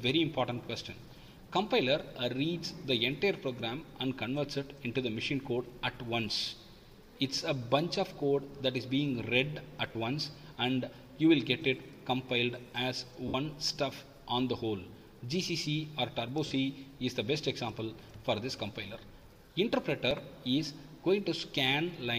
very important question compiler uh, reads the entire program and converts it into the machine code at once. It's a bunch of code that is being read at once and you will get it compiled as one stuff on the whole. GCC or Turbo C is the best example for this compiler. Interpreter is going to scan